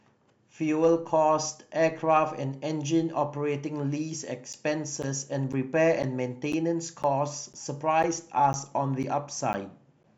fuel cost aircraft and engine operating lease expenses and repair and maintenance costs surprised us on the upside